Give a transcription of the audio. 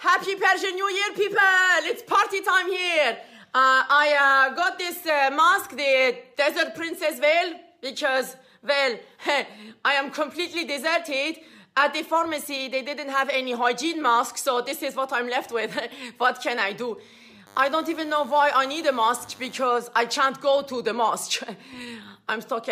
Persian New Year, people! It's party time here! Uh, I uh, got this uh, mask, the Desert Princess Veil, because, well, I am completely deserted. At the pharmacy, they didn't have any hygiene mask, so this is what I'm left with. what can I do? I don't even know why I need a mask, because I can't go to the mosque. I'm stuck